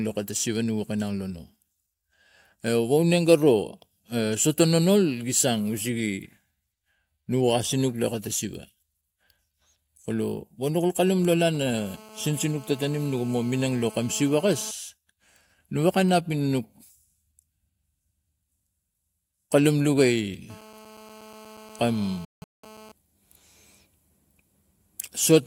lo kata siva no gi wok anang lo no a wo neng ga ro a soto nonol gi sang no sege no asinuk lo kata siva kolo wok nok kalume sinsinuk tatanim no woka kanap ina nuk kal um la wai sot